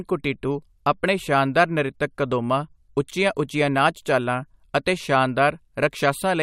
ਤੇਨਕੁਟੀਟੂ ਆਪਣੇ ਸ਼ਾਨਦਾਰ ਨਰਿੱਤਕ ਕਦੋਂਮਾਂ, ਉੱਚੀਆਂ-ਉੱਚੀਆਂ ਨਾਚ ਚਾਲਾਂ ਅਤੇ ਸ਼ਾਨਦਾਰ ਰਕਸ਼ਾਸਾਂ ਲਈ